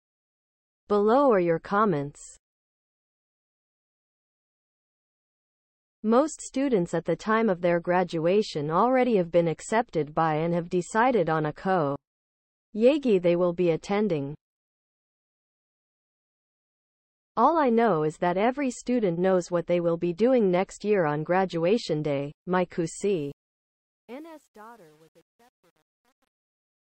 Below are your comments. Most students at the time of their graduation already have been accepted by and have decided on a co-yegi they will be attending. All I know is that every student knows what they will be doing next year on graduation day. My Kusi NS daughter was accepted at several colleges